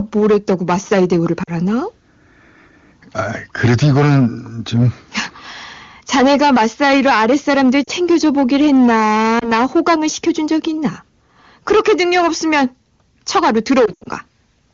뭘 했다고 마사이 대우를 바라나? 아, 그래도 이거는 좀... 자네가 마사이로 아랫사람들 챙겨줘 보길 했나 나 호강을 시켜준 적 있나 그렇게 능력 없으면 처가로 들어오던가